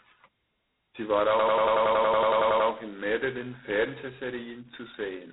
Sie war auch in mehreren Fernsehserien zu sehen.